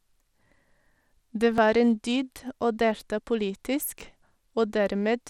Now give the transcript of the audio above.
Det var en dyd å delta politisk og dermed